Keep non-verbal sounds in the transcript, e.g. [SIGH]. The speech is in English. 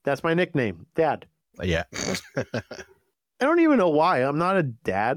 That's my nickname, Dad. Yeah. [LAUGHS] I don't even know why. I'm not a dad.